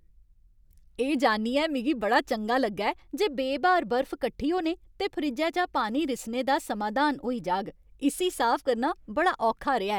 एह् जानियै मिगी बड़ा चंगा लग्गा ऐ जे बे ब्हार बर्फ कट्ठी होने ते फ्रिज्जै चा पानी रिसने दा समाधान होई जाग इस्सी साफ करना बड़ा औखा रेहा